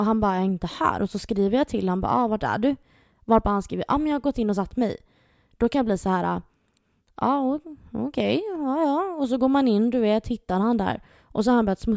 han bara är inte här. Och så skriver jag till honom, bara ah, vart är du? Varpå han skriver, ja ah, men jag har gått in och satt mig. Då kan jag bli så här, Ja, okej, okay, ja, ja. Och så går man in, du vet, hittar han där. Och så har han börjat